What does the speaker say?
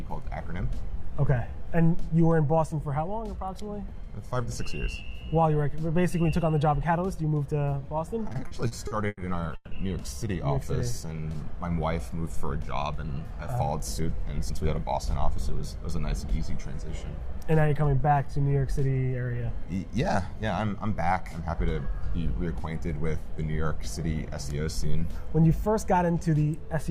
called Acronym. Okay. And you were in Boston for how long, approximately? Five to six years. While you were basically took on the job at Catalyst, you moved to Boston. I actually started in our New York City New office, City. and my wife moved for a job, and I uh, followed suit. And since we had a Boston office, it was it was a nice, easy transition. And now you're coming back to New York City area. Yeah, yeah, I'm I'm back. I'm happy to be reacquainted with the New York City SEO scene. When you first got into the SEO